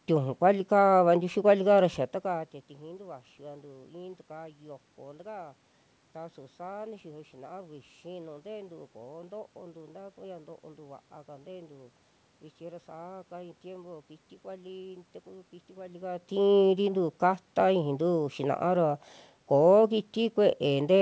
Tiujun kuali kaa, tiuxi kuali'ka xa taka tiatijintu vaxiantu i'in tukayu yoko takaa ta su saa nixiyo xina'a vixi nuu nteentu koo toontu taka kuya ntoontu vaaka ntentu, vichi ra saa ka i'i tiempo, kiti vali taku kiti vali'ka tiirintu kata ijintu, xinaa ra koo kiti kue ntee